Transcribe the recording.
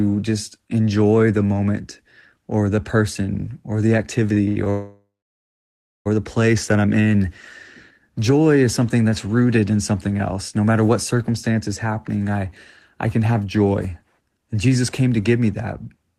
just enjoy the moment or the person or the activity or the place that I'm in. Joy is something that's rooted in something else. No matter what circumstance is happening, I, I can have joy. And Jesus came to give me that.